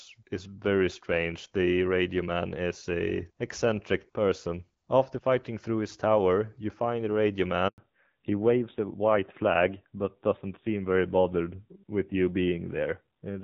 is very strange the radio man is a eccentric person after fighting through his tower you find the radio man he waves a white flag but doesn't seem very bothered with you being there uh, the